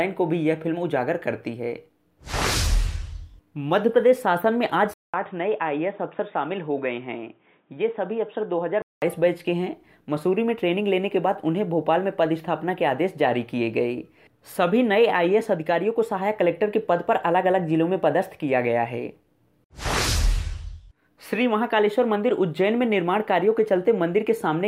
को भी यह फिल्म उजागर करती है मध्य प्रदेश शासन में आज से आठ नए आईएएस अफसर शामिल हो गए हैं ये सभी अफसर 2022 बैच के हैं मसूरी में ट्रेनिंग लेने के बाद उन्हें भोपाल में पदस्थापना के आदेश जारी किए गए सभी नए आई अधिकारियों को सहायक कलेक्टर के पद पर अलग अलग जिलों में पदस्थ किया गया है श्री महाकालेश्वर मंदिर उज्जैन में निर्माण कार्यों के चलते मंदिर के सामने